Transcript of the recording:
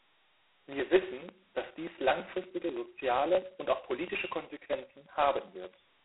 Wir wissen, dass dies langfristige soziale und auch politische Konsequenzen haben wird.